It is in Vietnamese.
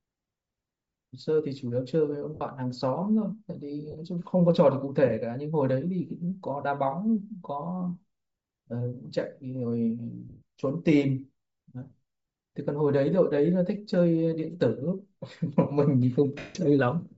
sơ thì chủ yếu chơi với ông bạn hàng xóm thôi tại vì nói chung không có trò gì cụ thể cả nhưng hồi đấy thì cũng có đá bóng cũng có ờ, cũng chạy rồi trốn tìm Đấy. thì còn hồi đấy đội đấy là thích chơi điện tử Còn mình thì không chơi lắm